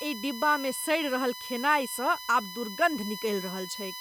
एहि डिब्बामे सड़ि रहल खेनाइसँ आब दुर्गन्ध निकलि रहल छैक।